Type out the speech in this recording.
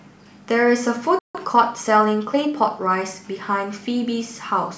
there is a food court selling Claypot Rice behind Phoebe's House